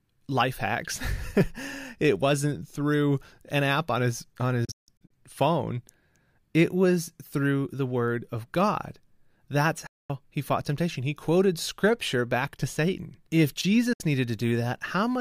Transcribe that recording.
life hacks. it wasn't through an app on his on his phone. It was through the word of God. That's how he fought temptation. He quoted scripture back to Satan. If Jesus needed to do that, how